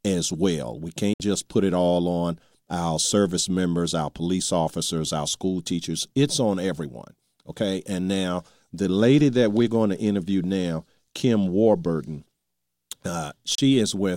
as well. We can't just put it all on our service members, our police officers, our school teachers. It's on everyone. Okay. And now the lady that we're going to interview now, Kim Warburton, uh, she is with